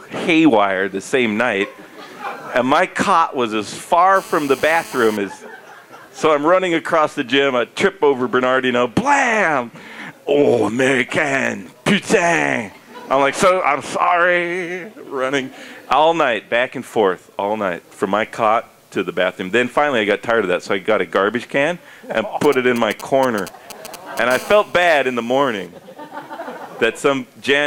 haywire the same night. And my cot was as far from the bathroom as. So I'm running across the gym. I trip over Bernardino. Blam! Oh, American! Putain! I'm like, so I'm sorry, running all night, back and forth, all night, from my cot to the bathroom. Then finally I got tired of that, so I got a garbage can and put it in my corner. And I felt bad in the morning that some janitor